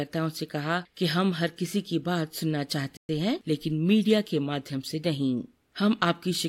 कार्यकर्ताओं से कहा कि हम हर किसी की बात सुनना चाहते हैं लेकिन मीडिया के माध्यम से नहीं हम आपकी